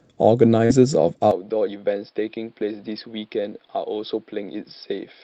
organisers of outdoor events taking place this weekend are also playing IT safe